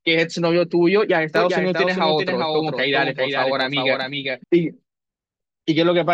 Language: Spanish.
que es novio tuyo, y a Estados Unidos tienes a otro. Es como que ahí, dale, por favor, amiga. Y ¿Y qué es lo que